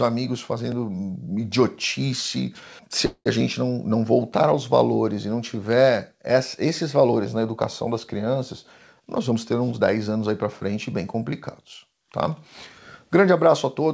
amigos fazendo idiotice. Se gente não, não voltar aos valores e não tiver esses valores na educação das crianças, nós vamos ter uns 10 anos aí para frente bem complicados tá? Grande abraço a